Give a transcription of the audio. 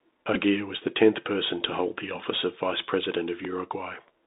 Aguirre was the tenth person to hold the office of Vice President of Uruguay.